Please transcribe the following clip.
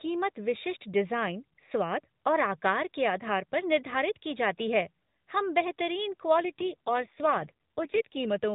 कीमत विशिष्ट डिजाइन, स्वाद और आकार के आधार पर निर्धारित की जाती है। हम बेहतरीन क्वॉलिटी और स्वाद उचित कीमतों